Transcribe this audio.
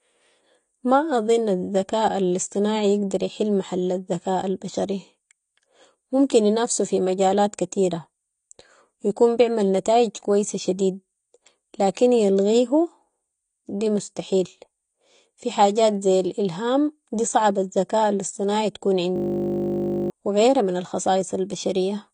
ما اظن الذكاء الاصطناعي يقدر يحل محل الذكاء البشري، ممكن ينافسو في مجالات كتيرة، يكون بعمل نتايج كويسة شديد، لكن يلغيهو دي مستحيل، في حاجات زي الالهام، دي صعب الذكاء الاصطناعي تكون عندو و غيرها من الخصاص البشرية.